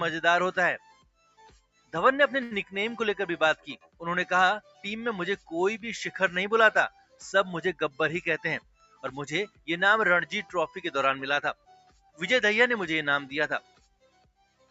मजेदार होता है धवन ने अपने निकनेम को लेकर भी बात की उन्होंने कहा टीम में मुझे कोई भी शिखर नहीं बुलाता सब मुझे गब्बर ही कहते हैं और मुझे ये नाम रणजी ट्रॉफी के दौरान मिला था विजय दहिया ने मुझे ये नाम दिया था